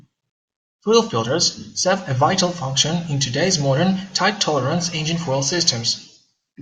Fuel filters serve a vital function in today's modern, tight-tolerance engine fuel systems.